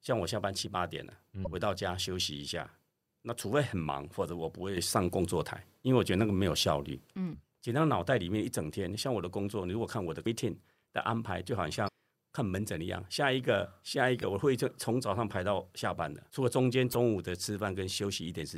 像我下班七八点了，回到家休息一下，那除非很忙，或者我不会上工作台，因为我觉得那个没有效率。嗯紧张脑袋里面一整天，像我的工作，你如果看我的 meeting 的安排，就好像。看门诊一样，下一个下一个我会从从早上排到下班的，除了中间中午的吃饭跟休息一点时